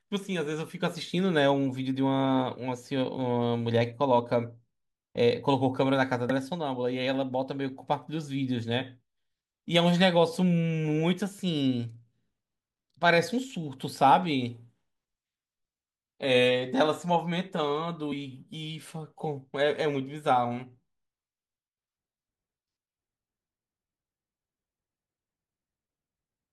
assim, às vezes eu fico assistindo, né, um vídeo de uma, uma, senho- uma mulher que coloca. é, colocou câmera na casa ela é sonâmbula. E aí ela bota meio que parte dos vídeos, né? E é um negócio muito assim. Parece um surto, sabe? É, dela se movimentando e, e fa- com- é, é muito bizarro.